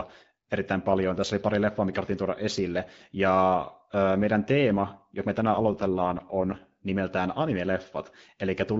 erittäin paljon. Tässä oli pari leffaa, mikä tuoda esille, ja meidän teema, joka me tänään aloitellaan, on nimeltään animeleffat. Eli